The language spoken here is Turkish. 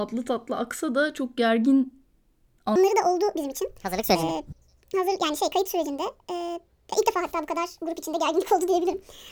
tatlı tatlı aksa da çok gergin anları da oldu bizim için. Hazırlık sürecinde. E, hazır yani şey kayıt sürecinde e, ilk defa hatta bu kadar grup içinde gerginlik oldu diyebilirim.